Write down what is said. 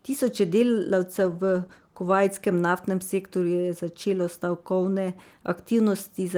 Tisoče delavcev v kuvajtskem naftnem sektorju je začelo stavkovne aktivnosti